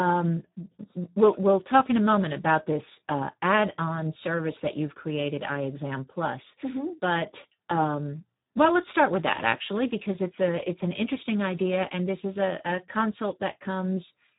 um, we'll we'll talk in a moment about this uh, add-on service that you've created, iExam Plus. Mm-hmm. But um, well, let's start with that actually, because it's a it's an interesting idea, and this is a, a consult that comes